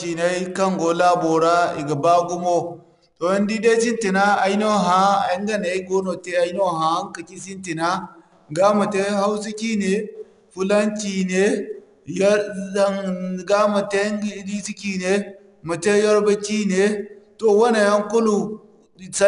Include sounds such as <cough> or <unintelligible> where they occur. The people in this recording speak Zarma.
ciinay kaŋ go laabo ra i ga baa gumo. Toh ni di day sohõ sintina, Ayneha ɲga ne ay go no tey ya, Ayneha ɲga kaci sintina ga ma te Hausa ciine, Fulaŋ ciine, <unintelligible> ga ma te Ingilisi ciine, ma te Yorbo ciine. Toh wane yaŋ kulu i